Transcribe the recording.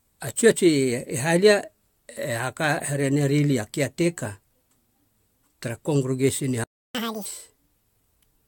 a tsiots i halia e haka here neri lia a kia teka tara kongregasin ni hahalis.